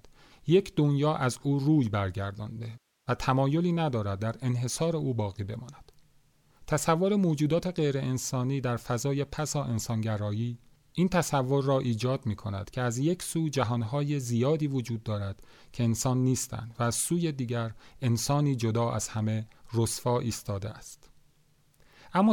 یک دنیا از او روی برگردانده و تمایلی ندارد در انحصار او باقی بماند تصور موجودات غیر انسانی در فضای پسا انسانگرایی این تصور را ایجاد می کند که از یک سو جهانهای زیادی وجود دارد که انسان نیستند و از سوی دیگر انسانی جدا از همه رسوا ایستاده است. اما